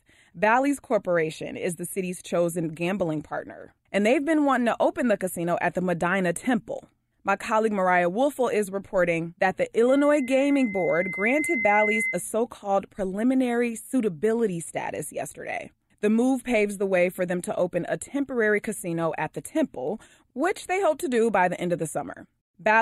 Bally's Corporation is the city's chosen gambling partner, and they've been wanting to open the casino at the Medinah Temple. My colleague Mariah Woelfel is reporting that the Illinois Gaming Board granted Bally's a so called preliminary suitability status yesterday. The move paves the way for them to open a temporary casino at the temple, which they hope to do by the end of the summer.